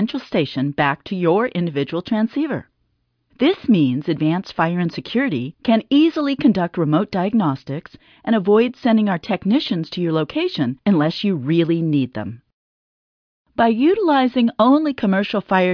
station back to your individual transceiver. This means Advanced Fire and Security can easily conduct remote diagnostics and avoid sending our technicians to your location unless you really need them. By utilizing only commercial fire